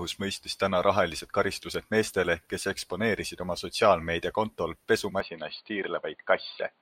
mõistis täna rahalised karistused meestele, kes eksponeerisid oma sotsiaalmeedia kontol pesumasinas tiirlevaid kasse.